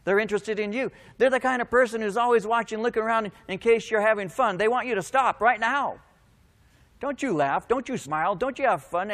They're interested in you. They're the kind of person who's always watching, looking around in case you're having fun. They want you to stop right now. Don't you laugh? Don't you smile? Don't you have fun?